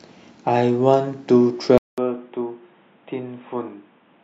I want to travel to Thimphu